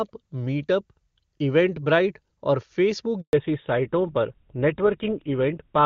meetup, Eventbrite और Facebook जैसी साइटों पर नेटवर्किंग इवेंट पा